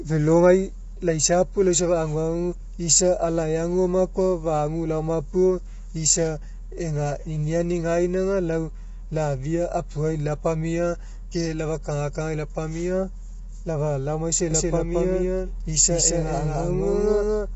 felogai laisa puo lau safa isa ala eaguoma koa fagu laoma puo isa ega niniani gaina aga lau lafia apuai lapamia ke lau efau kagakagai lapamia lau efa laomaisai lapamia isa ega aguagu aga